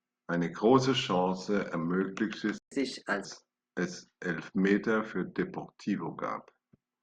Eine große Chance ermöglichte sich, als es Elfmeter für Deportivo gab.